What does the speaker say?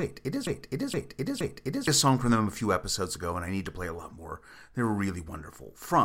wait, a song from them a few episodes ago, and I need to play a lot more. They were really wonderful. From